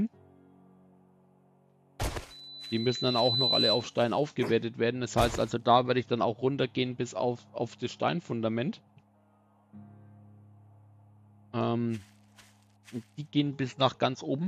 Die müssen dann auch noch alle auf Stein aufgewertet werden. Das heißt also, da werde ich dann auch runtergehen bis auf, auf das Steinfundament. Ähm, die gehen bis nach ganz oben